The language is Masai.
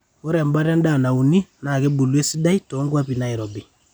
ore embata en'daa nauni naa kebulu esidai too nkwapi nairobi